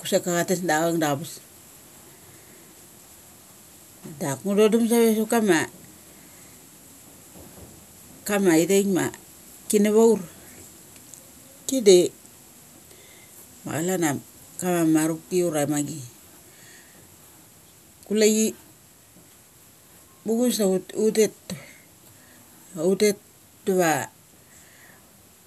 kesek ka cha tes da auk da a bes. Dak ngu thodum save sava kama. Kama ithaik ma ki na vaur. Ki de ma chalan kama marupki ura ama chichi ura ma chichi kule chi. Muchus do ut. Ut tet aut tet diva